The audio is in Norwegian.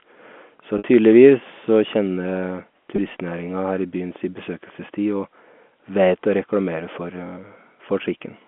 Så tydeligvis så kjenner turistnæringa her i byen si besøkelsestid og vet å reklamere for for trikken.